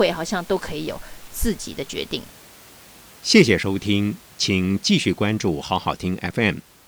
会好像都可以有自己的决定。谢谢收听，请继续关注好好听 FM，